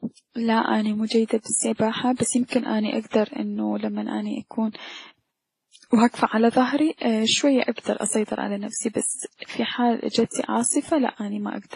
لا اني مو جيدة بلسباحة بس يمكن اني اكدر انو لمن اكون واكفة على ظهري اشوية اكدر اسيطر على نفسي بس في حال اجتي عاصفة لا ما اكدر.